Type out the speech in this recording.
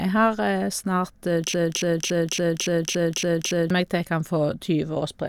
Jeg har snart meg til jeg kan få tjueårspremien.